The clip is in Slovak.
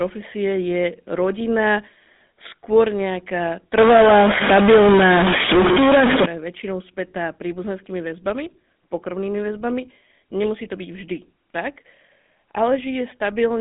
profesie je rodina skôr nejaká trvalá, stabilná štruktúra, ktorá je väčšinou spätá príbuzenskými väzbami, pokrvnými väzbami. Nemusí to byť vždy tak, ale žije stabilne